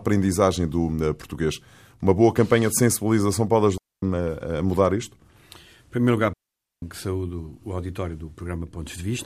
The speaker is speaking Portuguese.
aprendizagem do eh, português. Uma boa campanha de sensibilização pode ajudar a, a mudar isto? Em primeiro lugar, que saúdo o auditório do programa Pontos de Vista,